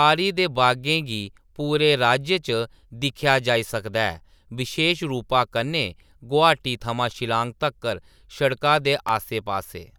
सपारी दे बागें गी पूरे राज्य च दिक्खेआ जाई सकदा ऐ, बशेश रूपा कन्नै गुवाहाटी थमां शिलांग तक्कर सड़का दे आस्सै-पास्सै।